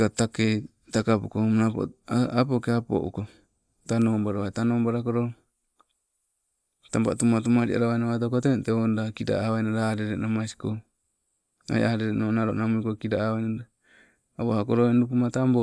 takei takapuko nappo ai apoke apo uko, tanobalawai, tanobalakolo, taba tuma tuma lialawainawa otoko teng tee oda kili awanala alelenawasko, ai alele no nalonamuliko kila awainala, awa owala eng lupuma taboo